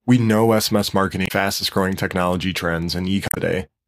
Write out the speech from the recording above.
We know SMS marketing fastest growing technology trends in e today,